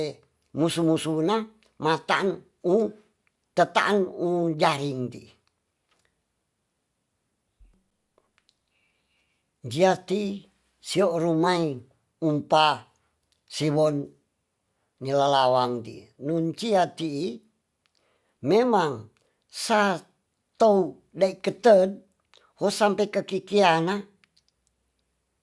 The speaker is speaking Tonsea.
musu musu na mataang uu tataang uu jaring ti jiati sio rumain umpa siwon nilalawangti nuncia ti'i memang sa tou neketet wo sampe kikiana